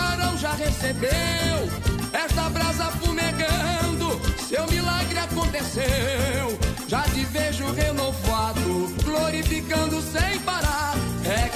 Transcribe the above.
varão já recebeu esta brasa fumegando. Seu milagre aconteceu. Já te vejo renovado, glorificando sem parar. É